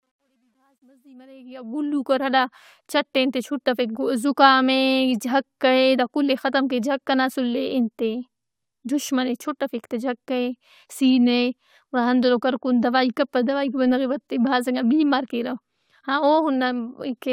کُن اوڑے بھی بھازمزہی مریک یا گلّو کر ہرا چٹ ئے انت ئے چُھٹفک زکام ئے، جھکہ ئے دا کل ئے ختم کیک، جھکہ نا اسُل ئے انت اے دشمن اے۔ چھٹفک تہ جھکہ ئے، سینہ ئے۔ گُڑا ہندنو کر کُن دوائی کپہ۔ دوائیک بندغ ئے بدتِّر بھازانگا بیمار کیرہ۔ ہموہن نن کہ